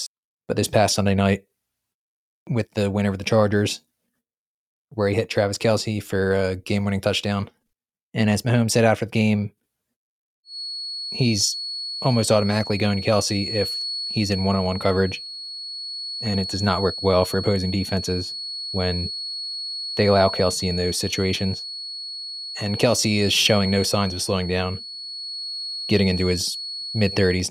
but this past Sunday night with the win over the Chargers, where he hit Travis Kelce for a game winning touchdown. And as Mahomes said after the game, he's almost automatically going to Kelce if he's in one on one coverage. And it does not work well for opposing defenses when they allow Kelce in those situations. And Kelce is showing no signs of slowing down, getting into his mid 30s